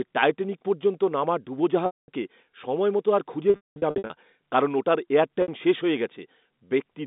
Titanic পর্যন্ত নামা ডুবোজাহাজটাকে সময়মতো আর খুঁজে পাওয়া যাবে না কারণ ওটার এয়ার টাইম শেষ হয়ে গেছে। ব্যক্তি